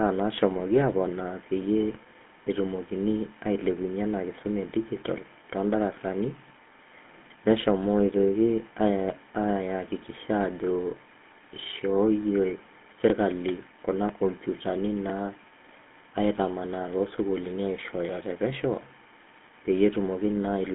naasomoki aponaa peyie etumokini aileounye ena nkisuma edigitol too indarasani, neshomoitoki aayakikisha aajo eishooiye sirkali kuna nkopyutani naa aitamanaa too sukuulini aishooyo te pesheu peyie etumoki naa